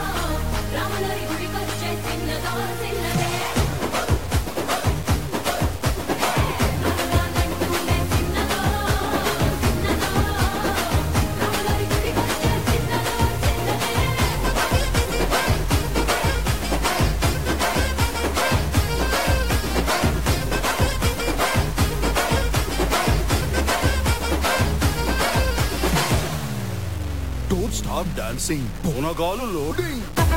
Stop dancing. Ponagalu loading.